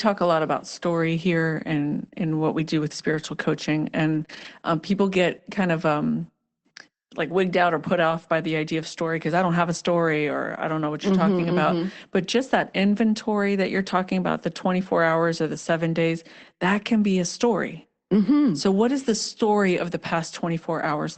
talk a lot about story here and and what we do with spiritual coaching and um, people get kind of um, like wigged out or put off by the idea of story because I don't have a story or I don't know what you're mm-hmm, talking about. Mm-hmm. But just that inventory that you're talking about, the 24 hours or the seven days, that can be a story. Mm-hmm. So, what does the story of the past 24 hours